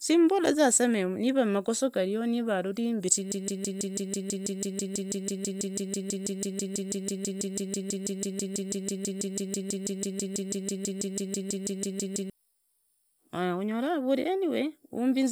mmola za asamehe niva magoso yahio, niva arori mbitira Ma unyora avori mmh anyway umbinziri